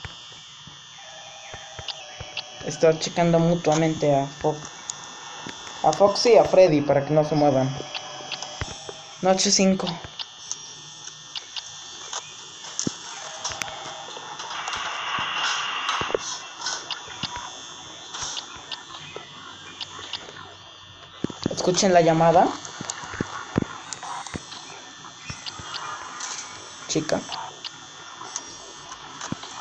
Está checando mutuamente a, a Foxy y a Freddy para que no se muevan. Noche 5. escuchen la llamada. Chica.